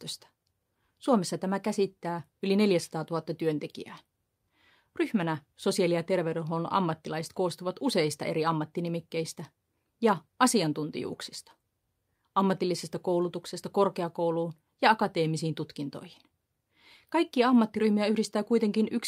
Suomessa tämä käsittää yli 400 000 työntekijää. Ryhmänä sosiaali- ja terveydenhuollon ammattilaiset koostuvat useista eri ammattinimikkeistä ja asiantuntijuuksista, ammatillisesta koulutuksesta korkeakouluun ja akateemisiin tutkintoihin. Kaikki ammattiryhmiä yhdistää kuitenkin yksi